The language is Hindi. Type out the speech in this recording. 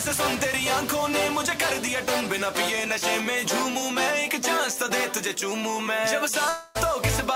से सुन तेरी आंखों ने मुझे कर दिया टन बिना पिए नशे में झूमू मैं एक चांस तो दे तुझे चूमू मैं जब साथ तो किस बात